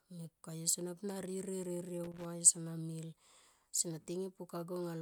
mepka yosona pu na riryerirye ava yo sona mil sona tingim pukagong